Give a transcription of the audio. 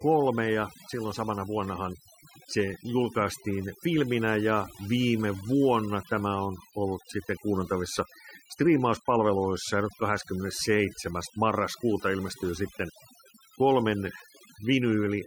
ja silloin samana vuonnahan se julkaistiin filminä ja viime vuonna tämä on ollut sitten kuunneltavissa striimauspalveluissa ja nyt 27. marraskuuta ilmestyy sitten kolmen vinyyli